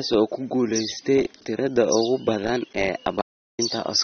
oo ku guulaystey tirada ugu badan ee abaal marinta